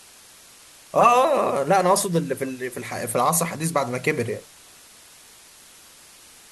اه اه آه، لا انا اقصد اللي في ال- في الح- في العصر الحديث بعد ما كبر يعني